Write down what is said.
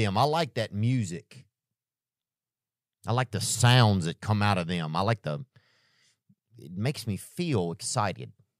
them. I like that music. I like the sounds that come out of them. I like the it makes me feel excited.